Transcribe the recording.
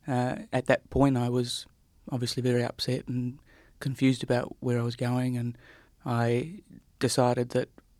Uh, at that point, I was obviously very upset and confused about where I was going, and I decided that